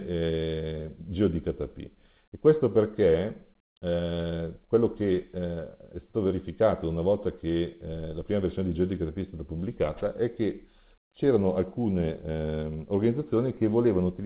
eh, geodicata P. E questo perché eh, quello che eh, è stato verificato una volta che eh, la prima versione di geodicata P è stata pubblicata è che c'erano alcune eh, organizzazioni che volevano